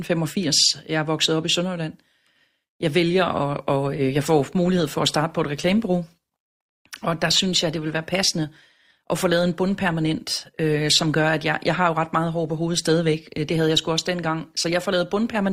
1985. Jeg er vokset op i Sønderjylland. Jeg vælger, og, og øh, jeg får mulighed for at starte på et reklamebureau. Og der synes jeg, det vil være passende og få lavet en bund permanent, øh, som gør, at jeg, jeg har jo ret meget hår på hovedet stadigvæk. Øh, det havde jeg sgu også dengang. Så jeg får lavet bund permanent,